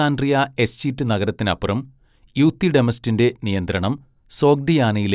Alexandria Eschate നഗരത്തിനപ്പുറം, യൂത്തിഡെമസിന്റെ നിയന്ത്രണം സോഗ്ഡിയാനയിലേക്ക്